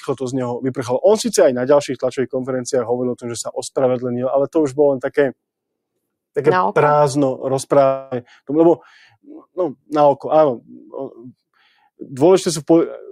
rýchlo to z neho vyprchalo. On síce aj na ďalších tlačových konferenciách hovoril o tom, že sa ospravedlnil, ale to už bolo len také také na oko? prázdno rozprávané. Lebo, no, na oko, áno. Dôležité sú,